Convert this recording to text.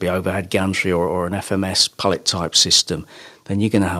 be overhead gantry or, or an FMS pallet type system, then you're going to have